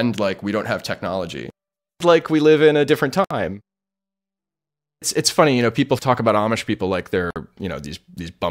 like we don't have technology, like we live in a different time. It's, it's funny, you know, people talk about Amish people like they're, you know, these, these